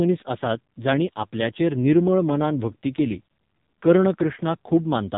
मनीस आसात, जाणीं आपल्याचेर निर्मळ मनान भक्ती केली. कर्ण कृष्णाक खूब मानतालो.